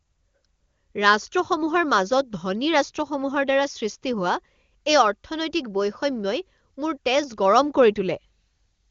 ৰাষ্ট্ৰসমূহৰ মাজত ধনী ৰাষ্ট্ৰসমূহৰ দ্বাৰা সৃষ্টি হোৱা এই অৰ্থনৈতিক বৈষম্যই মোৰ তেজ গৰম কৰি তোলে।